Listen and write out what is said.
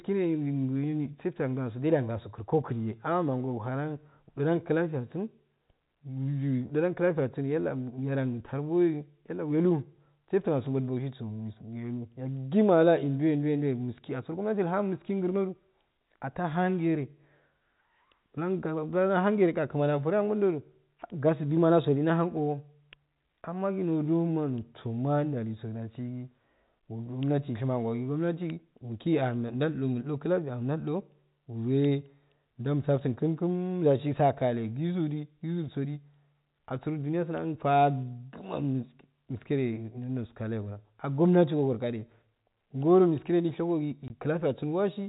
miskirey settin adanso jali adaso tgrikogijeye ah amgoyo uhajan udodan clakyasin udodan clafiyasin yalabyagantarbogi yala welu siftin anso bal bogsiso mesin elu yagma a eh duwe juwe miskiye asuro gomnati ilhan miskingurnotu atahan gere bulani ja anah gere ka kamni foru angonjoju gasibima jasoli jahan go amma jodo nursomajiliso jasi ogu gomnati sheme angogi gomnatigi mukkia jai jo mul jo clafiya n nan jo ure jam suftin kum kum jasi sakale gisuji gisu codi asuro juniyaso nan fagma mis miskire eui non noskoyo gojan ag gomnati go gorekode goro miskire jeshe gogi clafiyasun wasi